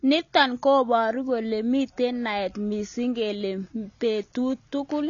Nitok koburu kole mitei naet missing kele bitu tukun